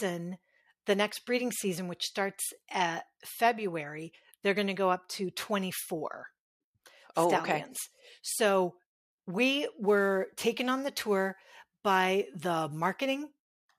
season, the next breeding season which starts at February, they're going to go up to 24 oh, stallions. Okay. So we were taken on the tour by the marketing